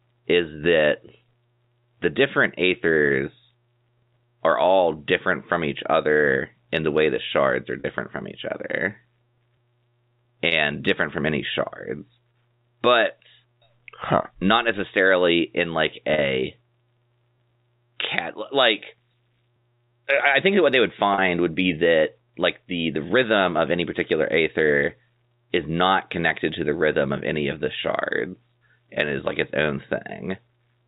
is that the different aethers are all different from each other in the way the shards are different from each other and different from any shards, but huh. not necessarily in like a cat like. I think that what they would find would be that like the the rhythm of any particular aether is not connected to the rhythm of any of the shards and is like its own thing